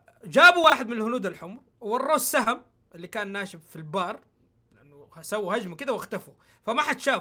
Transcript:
جابوا واحد من الهنود الحمر ووروه السهم اللي كان ناشب في البار لانه سووا هجمه كذا واختفوا فما حد